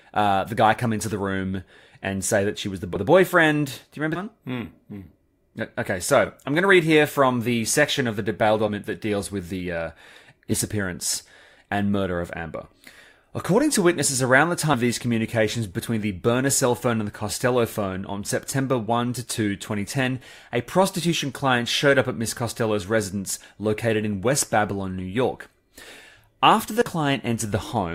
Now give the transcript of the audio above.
uh, the guy come into the room and say that she was the the boyfriend. Do you remember one? Mm, mm. Okay, so I'm going to read here from the section of the bail document that deals with the uh, disappearance and murder of Amber. According to witnesses, around the time of these communications between the burner cell phone and the Costello phone on September 1 to 2, 2010, a prostitution client showed up at Miss Costello's residence located in West Babylon, New York. After the client entered the home,